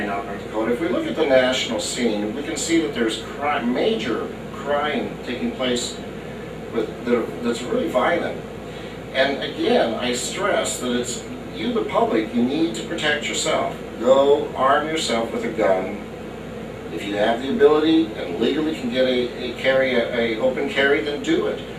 Minot, North Dakota. If we look at the national scene, we can see that there's crime, major crime taking place with, that's really violent. And again, I stress that it's you, the public, you need to protect yourself. Go arm yourself with a gun. If you have the ability and legally can get a, a carry, a, a open carry, then do it.